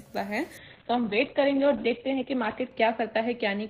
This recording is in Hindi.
सकता है तो हम वेट करेंगे और देखते हैं कि मार्केट क्या करता है क्या नहीं